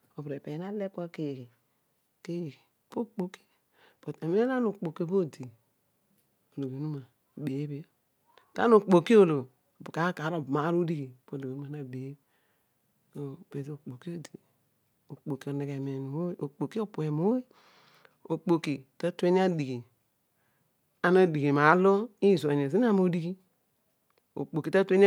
okpoki opue mooy okpoki tatum adighi zina modighi aar olo izuan io zina modighi okpoki ta tueni